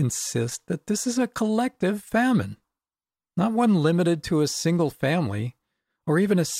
insist that this is a collective famine, not one limited to a single family or even a